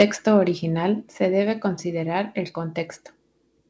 texto original, se debe considerar el contexto.